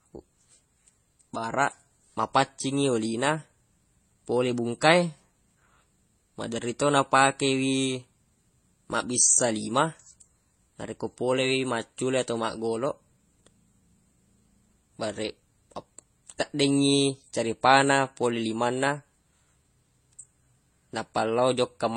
baraq mapaccingngi oli na pole bungka e maderri to napake wi mabbissa lima narekko pole wi maccule ato maggoloq bareq teddengngi carepana pole limanna nappa lao jokka